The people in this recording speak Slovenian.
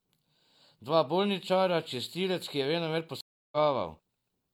Dva bolničarja, čistilec, ki je venomer posmrkaval.